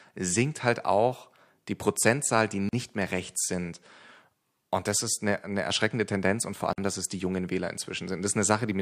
sinkt halt auch die Prozentzahl, die nicht mehr rechts sind. Und das ist eine, eine, erschreckende Tendenz und vor allem, dass es die jungen Wähler inzwischen sind. Das ist eine Sache, die mir